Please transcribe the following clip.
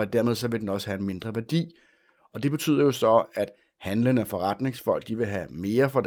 dermed så vil den også have en mindre værdi. Og det betyder jo så, at handlende forretningsfolk, de vil have mere for